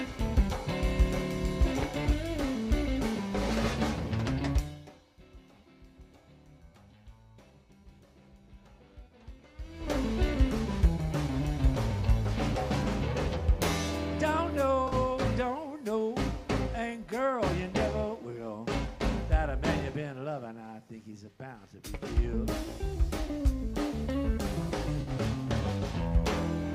Don't know, don't know, and girl, you never will. That a man you've been loving, I think he's about bouncer to be